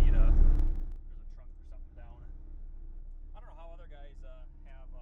need a there's a trunk or something down. I don't know how other guys uh, have